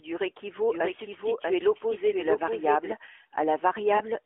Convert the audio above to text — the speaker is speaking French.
équivaut à substituer l'opposé de la variable à la variable